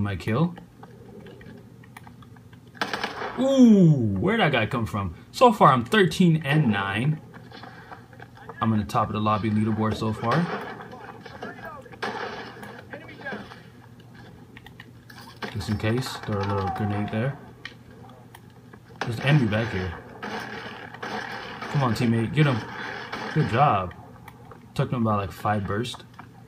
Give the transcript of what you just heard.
my kill. Ooh, where'd that guy come from? So far, I'm 13 and 9. I'm on the top of the lobby leaderboard so far. Just in case, throw a little grenade there. There's Andrew back here. Come on, teammate, get him. Good job. Took him about like five bursts.